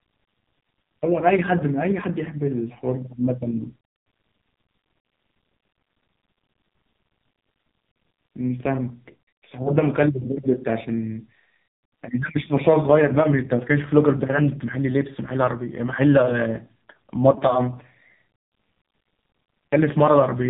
طبعا أي حد ما أي حد يحب الحوار ده عامة أمم، فاهمك بس الحوار ده مكلف برضه أنت عشان يعني ده مش مشروع صغير بقى مش أنت ما بتتكلمش في لوكال براند محل لبس محل عربي محل آه، مطعم بتتكلم في معرض عربيات